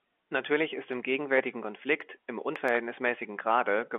Natürlich ist im gegenwärtigen Konflikt im unverhältnismäßigen Grade